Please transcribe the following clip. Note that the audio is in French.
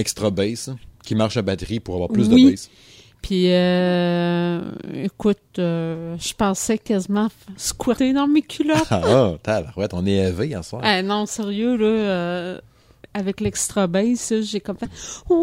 extra bass hein, qui marche à batterie pour avoir plus de bass. Puis, euh, écoute, euh, je pensais quasiment squirter dans mes culottes. Ah, oh, ouais, on est éveillé en soir. Ah, non, sérieux, là, euh, avec l'extra base, j'ai comme fait Oh